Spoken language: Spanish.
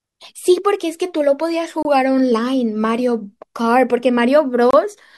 Sí, porque es que tú lo podías jugar online, Mario Kart, porque Mario Bros.